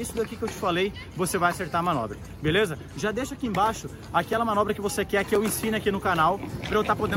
isso daqui que eu te falei, você vai acertar a manobra, beleza? Já deixa aqui embaixo aquela manobra que você quer que eu ensine aqui no canal para eu estar tá podendo